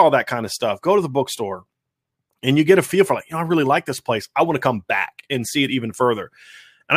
all that kind of stuff. Go to the bookstore and you get a feel for like, you know, I really like this place. I want to come back and see it even further. And